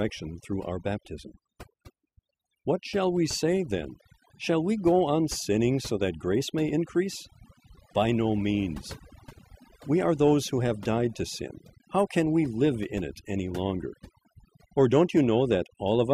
resurrection through our baptism. What shall we say then? Shall we go on sinning so that grace may increase? By no means. We are those who have died to sin. How can we live in it any longer? Or don't you know that all of